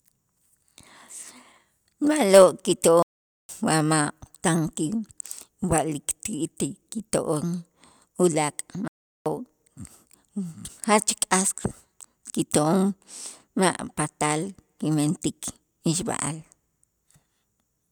Ma'lo' kito'on wa ma' tan kiwa'lik ti'ij ti kito'on ulaak' makoo' jach k'as kito'on ma' patal kimentik mixb'a'al.